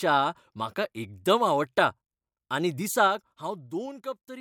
च्या म्हाका एकदम आवडटा आनी दिसाक हांव दोन कप तरी